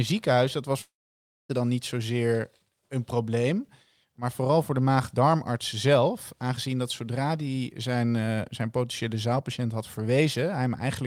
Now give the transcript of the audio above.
ziekenhuis, dat was dan niet zozeer een probleem. Maar vooral voor de maag-darmarts zelf, aangezien dat zodra hij zijn, eh, zijn potentiële zaalpatiënt had verwezen, hij hem eigenlijk